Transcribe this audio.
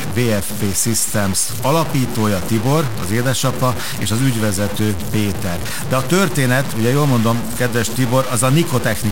VFP Systems alapítója Tibor, az édesapa, és az ügyvezető Péter. De a történet, ugye jól mondom, kedves Tibor, az a Nikotechnikával